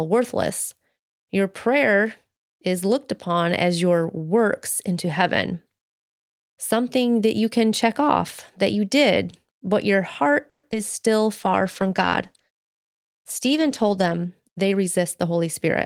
worthless. Your prayer is looked upon as your works into heaven, something that you can check off that you did, but your heart is still far from God. Stephen told them they resist the Holy Spirit.